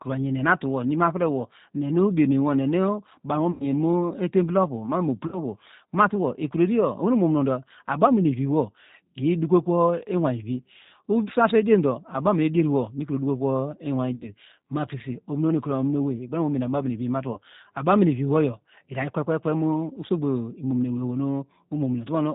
kruvo nyen nuenatuwo kru imoavrewo ne nu ubienenwo nenu bawnuo enyen mu etemble ovu mamo uploovu matubo ekureriyo ohonu umomunu do abameneviwo iyi dukokuwo inwayvi uswey aswey dier do abamenedierwo midukokuwo inway makrese ominowey ekotumam ominowey ikpon okunu omene abamene vi matwo abamoneviwoyo ida kweke ekwe musogbo imominewey ohonu umomunu ulomokunu